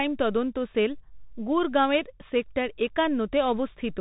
Crime তদন্ত cell গুরগাঁওয়ের sector একান্নতে অবস্থিত।